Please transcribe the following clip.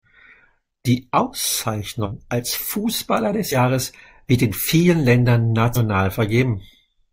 Die Auszeichnung als "Fußballer des Jahres" wird in vielen Ländern national vergeben.